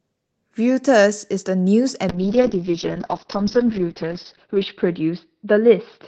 Reuters is the news and media division of Thomson Reuters which produced the list